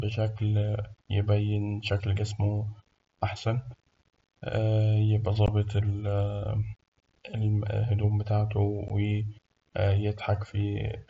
بشكل يبين شكل جسمه أحسن، يبقى ظابط ال الهدوم بتاعته، و يضحك في